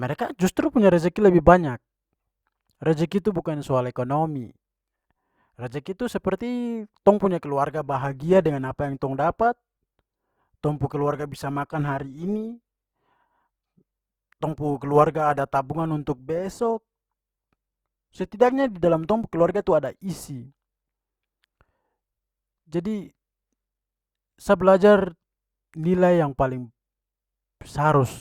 Mereka justru punya rejeki lebih banyak. Rejeki itu bukan soal ekonomi. Rejeki itu seperti tong punya punya keluarga bahagia dengan apa yang tong dapat, tong pu keluarga bisa makan hari ini, tong pu keluarga ada tabungan untuk besok. Setidaknya di dalam tong pu keluarga itu ada isi. Jadi sa belajar nilai yang paling sa harus